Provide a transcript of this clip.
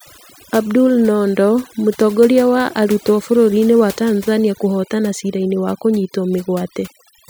Abdul Nondo: Mũtongoria wa arutwo bũrũri-inĩ wa Tanzania kũhootana ciira-inĩ wa kũnyitwo mĩgwate.